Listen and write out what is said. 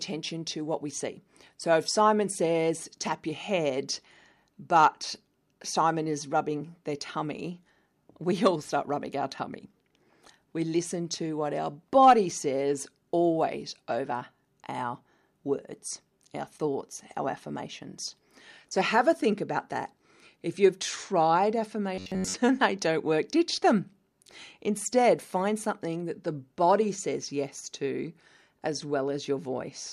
attention to what we see. So if Simon says, tap your head, but Simon is rubbing their tummy, we all start rubbing our tummy. We listen to what our body says always over our words, our thoughts, our affirmations. So have a think about that. If you've tried affirmations and they don't work, ditch them. Instead, find something that the body says yes to as well as your voice.